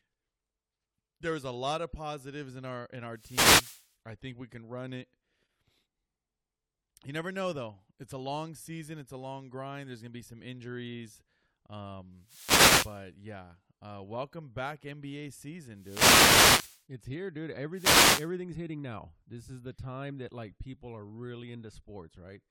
there's a lot of positives in our in our team. I think we can run it you never know though. It's a long season. It's a long grind. There's gonna be some injuries, um, but yeah. Uh, welcome back NBA season, dude. It's here, dude. Everything's everything's hitting now. This is the time that like people are really into sports, right?